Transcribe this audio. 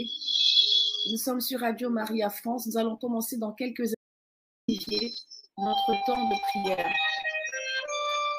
Nous sommes sur Radio Maria France. Nous allons commencer dans quelques Olivier, notre temps de prière.